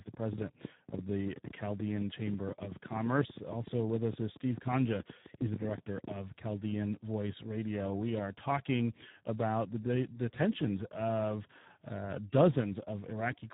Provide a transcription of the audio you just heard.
the president of the Chaldean Chamber of Commerce. Also with us is Steve Kanja. He's the director of Chaldean Voice Radio. We are talking about the de- detentions of uh, dozens of Iraqi